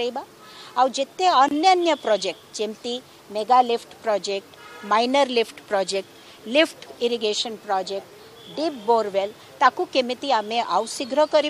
सरवा आते अन्न्य प्रोजेक्ट जमती mega lift project minor lift project lift irrigation project deep borewell ताकू केमी आम आउ शीघ्र